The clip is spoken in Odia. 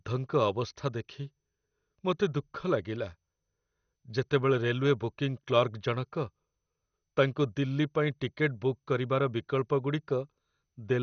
ବୃଦ୍ଧଙ୍କ ଅବସ୍ଥା ଦେଖି ମୋତେ ଦୁଃଖ ଲାଗିଲା ଯେତେବେଳେ ରେଲୱେ ବୁକିଂ କ୍ଲର୍କ ଜଣକ ତାଙ୍କୁ ଦିଲ୍ଲୀ ପାଇଁ ଟିକେଟ୍‌ ବୁକ୍ କରିବାର ବିକଳ୍ପଗୁଡ଼ିକ